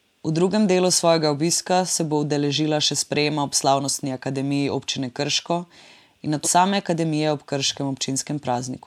V drugem delu svojega obiska se bo udeležila še sprejema ob slavnostni akademiji občine Krško in nato same akademije ob krškem občinskem prazniku.